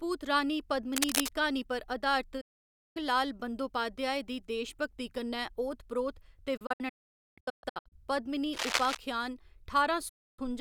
रानी पद्मिनी दी क्हानी पर आधारत रंगलाल बंदोपाध्याय दी देशभक्ति कन्नै ओत प्रोत ते वर्णनात्मक कविता पद्मिनी उपाख्यान ठारां ठुं'जा